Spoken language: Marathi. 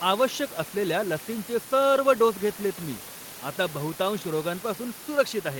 आवश्यक असलेल्या लसींचे सर्व डोस घेतलेत मी. आता बहुतांश रोगांपासून सुरक्षित आहे